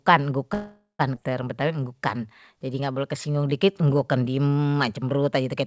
enggukan kate orang betawi enggukan jadi ga boleh kesinggung dikit nggukukan, diem aje, cemberut aje kayak